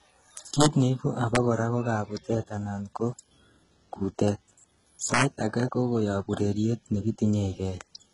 kiit neibu abakora ko kabutet anan ko kutet, sait agei ko koyob ureryet nekitinyegei